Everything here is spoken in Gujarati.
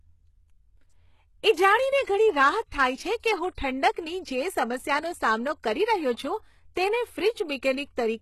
એ જાણીને ઘણી રાહત થાય છે કે હું ઠંડકની જે સમસ્યાનો સામનો કરી રહ્યો છું, તેને ફ્રિજ મિકેનિક